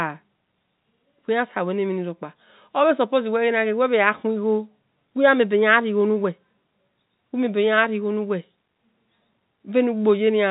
yasabol ueni rokpa obhe suppose uigha khue igho uwe mieberigho nuwe bhe nu gbe ye